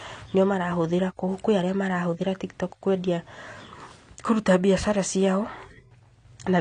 Nĩo marahũthĩra, kwĩ arĩa marahũthĩra Tiktok kũruta mbiacara ciao, na